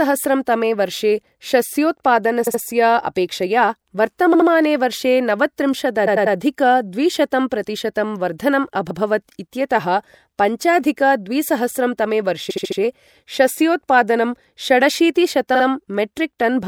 द्विसहस्रं तमे वर्षे शस्योत्पादनस्य अपेक्षया वर्तमाने वर्षे नवत्रिंशदधिक द्विशतंप्रतिशतम् वर्धनम् अभवत् इत्यतः पञ्चाधिक द्विसहस्रं तमे वर्षे शस्योत्पादनं षडशीतिशतं मेट्रिक् टन्